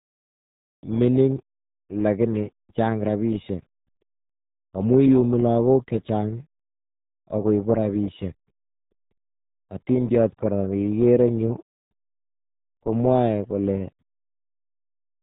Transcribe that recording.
mining lakini chang rabisiek amuu iyumi lakon chechang akoibu rabisiek, atindiot kora nakikere eng yu komwoe kole